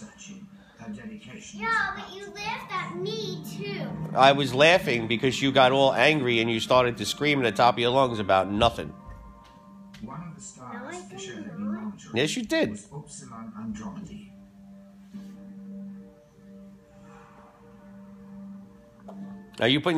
Yeah, but you laughed at me too. I was laughing because you got all angry and you started to scream at the top of your lungs about nothing. One of the stars no, yes, you did. Are you putting